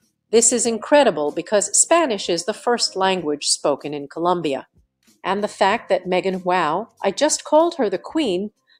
This is incredible because Spanish is the first language spoken in Colombia. And the fact that Meghan Wow, I just called her the queen,